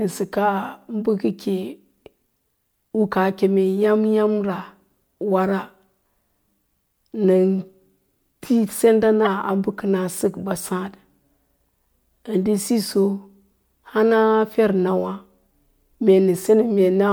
səkaa bəkake u kaa keme nə yám yámrawara nən ti senda a bə kəna səkɓa sáád, ə ndə siso hana ferna wá mee nə senen mee